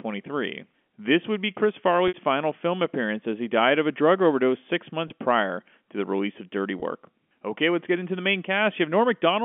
2023. This would be Chris Farley's final film appearance as he died of a drug overdose six months prior to the release of Dirty Work. Okay, let's get into the main cast. You have Norm Macdonald,